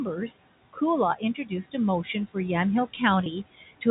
members, Kulla introduced a motion for Yamhill County to